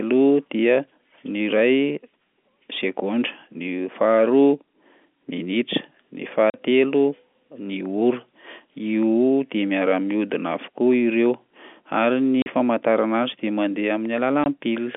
telo io dia ny iray segondra, ny faharoa minitra, ny fahatelo ny roa; io dia miara-mihodina avokoa ireo, ary ny famantaranandro de mandeha amin'ny alalan'ny pile.